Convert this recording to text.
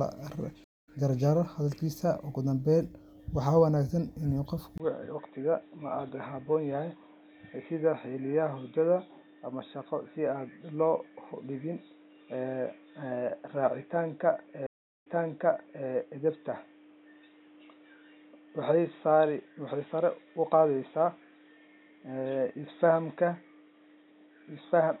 la jarjarayo hadalkiisa. Ugu dambayn, waxaa wanaagsan in aan qof la wicin waqtiyada aan ku habboonayn, sida xilliyada hurdo ama shaqo, si aan loo dhibin. Raacitaanka edebtan waxay sare u qaadaysaa